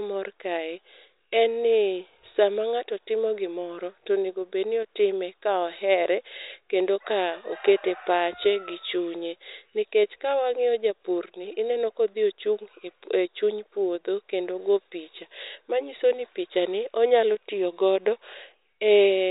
mor kae en ni sama ng'ato timo gimoro to onego bed ni otime ka ohere kendo ka okete pache gi chunye. Nikech ka wang'iyo japurni ineno ka odhi ochung' e chuny puodho, kendo go picha. Manyiso ni picha ni onyalo tiyo godo e